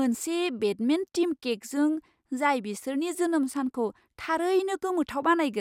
मोनसे Batman theme केकजों, जाय बिसोरनि जोनोम सानखौ थारैनो गोमोथाव बानायगोन!